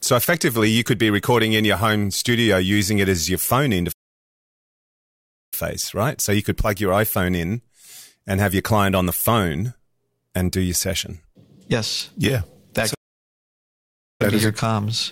So effectively, you could be recording in your home studio using it as your phone interface, right? So you could plug your iPhone in and have your client on the phone and do your session. Yes. Yeah. That so could be your comms.